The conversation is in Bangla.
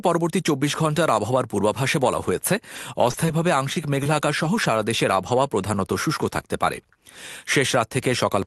পরবর্তী চব্বিশ ঘন্টার আবহাওয়ার পূর্বাভাসে বলা হয়েছে অস্থায়ীভাবে আংশিক মেঘলা আকাশ সহ সারা দেশের আবহাওয়া প্রধানত শুষ্ক থাকতে পারে শেষ রাত থেকে সকাল